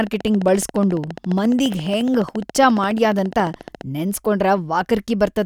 Marketing ಬಳ್ಸ್ಕೊಂಡು ಮಂದಿಗ್ ಹೆಂಗ್ ಹುಚ್ಚ ಮಾಡ್ಯಾದಂತ ನೆನಸ್ಕೊಂಡ್ರ ವಾಕರಿಕಿ ಬರ್ತದ.